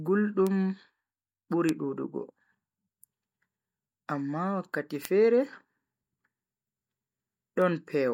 guldum buri dudugo amma wakkati fere don pewol.